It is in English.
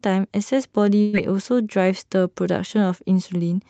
time excess body weight also drives the production of insulin